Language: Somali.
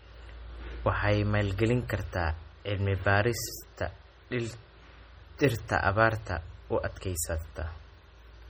Waxay maalgelin kartaa cilmi-baarista dhirta abaarta u adkeysata.